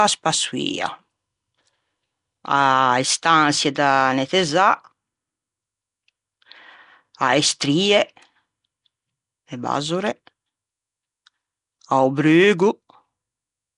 a-a spassoia, a-e stançie da nettezzâ, a-e strie a-e bazare, a-o brugo,